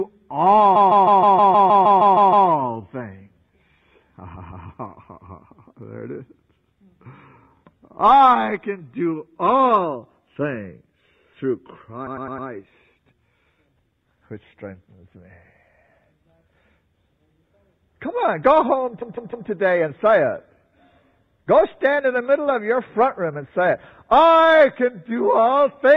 all things. there it is. I can do all things through Christ, which strengthens me. Come on, go home today and say it. Go stand in the middle of your front room and say it. I can do all